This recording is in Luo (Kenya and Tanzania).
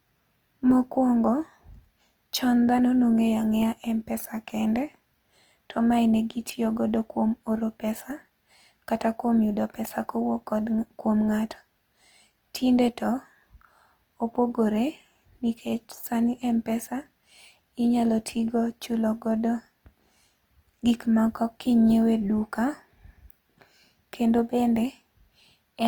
Mokwongo, chon dhano nong'eya ng'eya mpesa kende. To mae ne gitiyo godo kuomo oro pesa kata kuom yudo pesa kowuok kod kuom ng'ato. Tinde to, opogore nikech sani mpesa inyalo ti go chulo godo, gik moko kinyiewe e duka, kendo bende